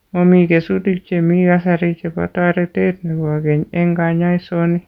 Momii kesutik che mii kasari chebo toretet nebo keny eng' kanyaisoni.